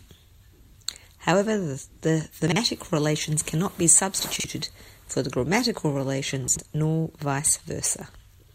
However, the thematic relations cannot be substituted for the grammatical relations, nor vice versa.